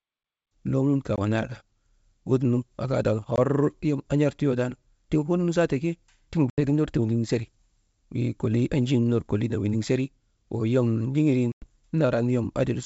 kajii leemun kaa wanar ka hut nu akaa taanu hor yom an̰ar tiyoo taanu. Tiŋ hut nu zaata ke tiŋ bitak gin ner ta windiŋseri, wii kolii enjin ner kolii nak windiŋ seri, wey yom ndiŋirin naran yom adil